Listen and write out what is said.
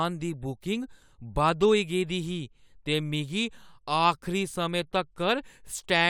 दी बुकिंग बद्ध होई गेदी ही ते मिगी आखरी समें तक्कर